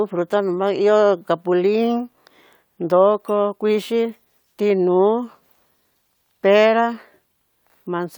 uu fruta ihó capulin, ndoko, kuixhii, kiinó, pera,